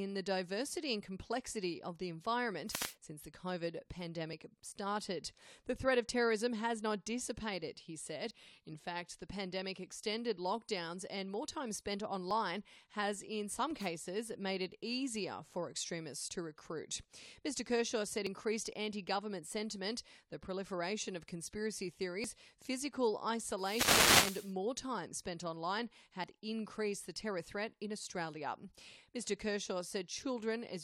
in the diversity and complexity of the environment since the COVID pandemic started. The threat of terrorism has not dissipated anticipated, he said. In fact, the pandemic extended lockdowns and more time spent online has, in some cases, made it easier for extremists to recruit. Mr. Kershaw said increased anti government sentiment, the proliferation of conspiracy theories, physical isolation, and more time spent online had increased the terror threat in Australia. Mr. Kershaw said children as